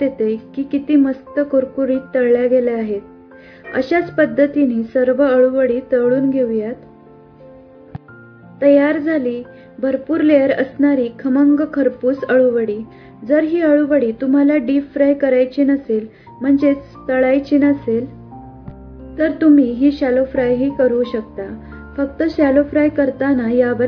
येते की किती मस्त कुरकुरीत तळल्या गेल्या आहेत अशाच पद्धतीने सर्व अळूवडी तळून घेऊयात तयार झाली भरपूर लेअर असणारी खमंग खरपूस अळूवडी जर ही अळूवडी तुम्हाला डीप फ्राय करायची नसेल म्हणजेच तळायची नसेल तर तुम्ही ही शॅलो फ्रायही करू शकता फक्त शॅलो फ्राय करताना यावर